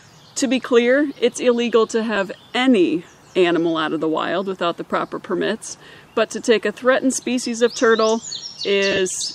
To be clear, it's illegal to have any animal out of the wild without the proper permits, but to take a threatened species of turtle is